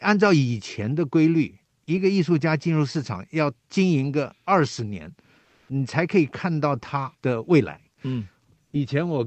按照以前的规律，一个艺术家进入市场要经营个二十年，你才可以看到他的未来。嗯，以前我